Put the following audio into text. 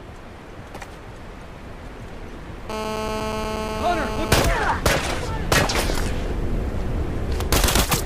Hunter, look!